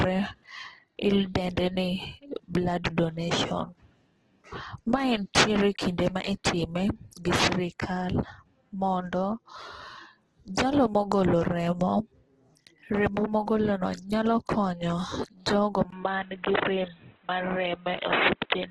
idende ni blood donation. Mae nitiere kinde ma itime gi sirikal mondo jalo mogolo remo, remo mogolono nyalo konyo jogo manigi rem mar remo e